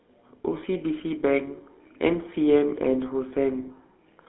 O C B C Bank M C M and Hosen